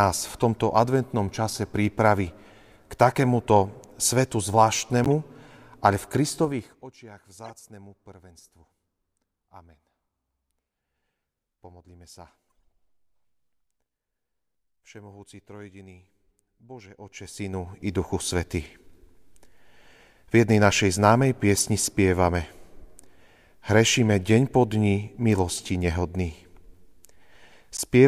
nás v tomto adventnom čase prípravy k takémuto svetu zvláštnemu, ale v Kristových očiach vzácnemu prvenstvu. Amen. Pomodlíme sa. Všemohúci trojediny, Bože Oče, Synu i Duchu Svety. V jednej našej známej piesni spievame Hrešíme deň po dni milosti nehodný. Spievame,